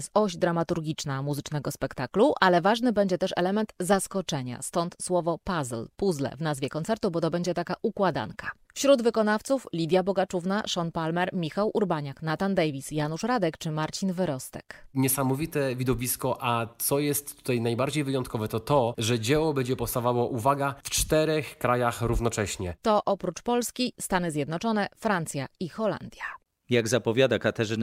oś dramaturgiczna muzycznego spektaklu, ale ważny będzie też element zaskoczenia, stąd słowo puzzle, puzzle w nazwie koncertu, bo to będzie taka układanka. Wśród wykonawców Lidia Bogaczówna, Sean Palmer, Michał Urbaniak, Nathan Davis, Janusz Radek czy Marcin Wyrostek. Niesamowite widowisko, a co jest tutaj najbardziej wyjątkowe, to to, że dzieło będzie powstawało, uwaga, w czterech krajach równocześnie. To oprócz Polski, Stany Zjednoczone, Francja i Holandia. Jak zapowiada Katarzyna